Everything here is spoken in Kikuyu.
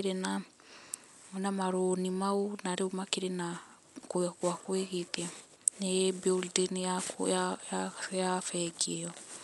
na ma loan mau na rĩu makĩrĩ na gwa kũigithia. Nĩ building ya bengi ĩyo.